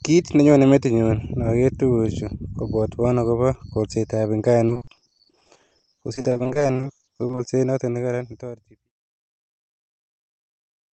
Kiit ne nyone metinyun inaker tuguchu kopwatwan akopa kolseet ap nganuk. Kolset ap nganuk ko kolset notok ne kararan ne tareti pik eng' chopetap amitwogik.